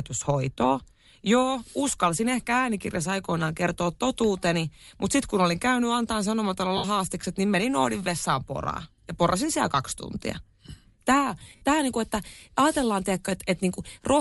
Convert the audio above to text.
siedätyshoitoa – Joo, uskalsin ehkä äänikirjassa aikoinaan kertoa totuuteni, mutta sitten kun olin käynyt antaa sanomatalolla haastikset, niin menin Noodin vessaan poraa. Ja porasin siellä kaksi tuntia. Tämä, tää kuin niinku, että ajatellaan, että, että niin kuin